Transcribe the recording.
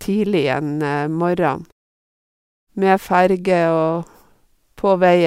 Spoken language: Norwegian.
tidlig en morgen, med ferge og på veien.